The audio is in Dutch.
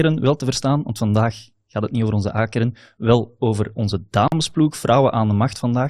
wel te verstaan, want vandaag gaat het niet over onze A-kern, wel over onze damesploeg, vrouwen aan de macht vandaag.